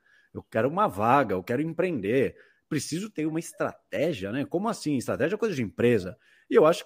eu quero uma vaga, eu quero empreender, preciso ter uma estratégia, né? Como assim? Estratégia é coisa de empresa. E eu acho